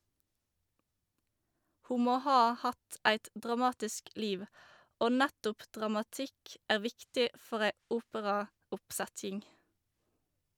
Ho må ha hatt eit dramatisk liv, og nettopp dramatikk er viktig for ei operaoppsetjing.